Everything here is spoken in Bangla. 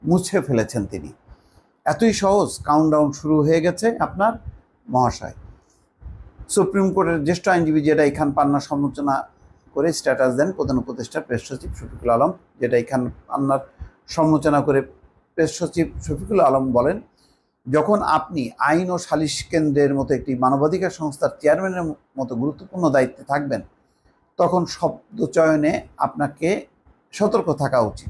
মুছে ফেলেছেন তিনি এতই সহজ কাউন্টডাউন শুরু হয়ে গেছে আপনার মহাশয় সুপ্রিম কোর্টের জ্যেষ্ঠ আইনজীবী যেটা এখান পান্না সমালোচনা করে স্ট্যাটাস দেন প্রধান উপদেষ্টা প্রেস সচিব শফিকুল আলম যেটা এখান পান্নার সমালোচনা করে প্রেস সচিব শফিকুল আলম বলেন যখন আপনি আইন ও সালিশ কেন্দ্রের মতো একটি মানবাধিকার সংস্থার চেয়ারম্যানের মতো গুরুত্বপূর্ণ দায়িত্বে থাকবেন তখন শব্দ চয়নে আপনাকে সতর্ক থাকা উচিত